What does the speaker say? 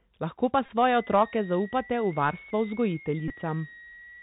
Lahko pa svoje otroke zaupate v varstvo vzgojiteljicam.